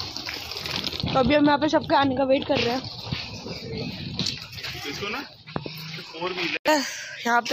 तो अभी हम यहाँ पे सबके आने का वेट कर रहे हैं यहाँ पे